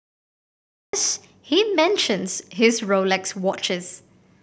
yes he mentions his Rolex watches